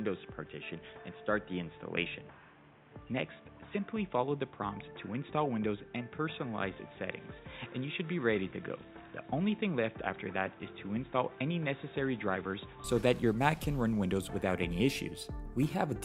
Windows partition and start the installation. Next, simply follow the prompts to install Windows and personalize its settings, and you should be ready to go. The only thing left after that is to install any necessary drivers so that your Mac can run Windows without any issues. We have a